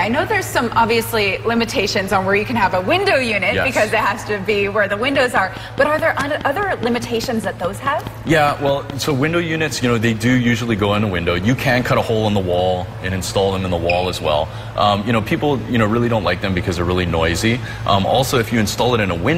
I know there's some obviously limitations on where you can have a window unit yes. because it has to be where the windows are, but are there other limitations that those have? Yeah, well, so window units, you know, they do usually go in a window. You can cut a hole in the wall and install them in the wall as well. Um, you know, people, you know, really don't like them because they're really noisy. Um, also, if you install it in a